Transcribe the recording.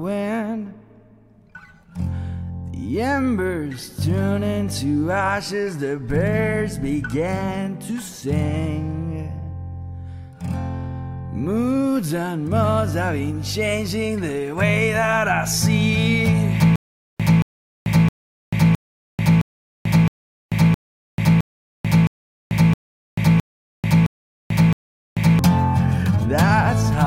wind. The embers turned into ashes, the birds began to sing. Moods and moods have been changing the way that I see.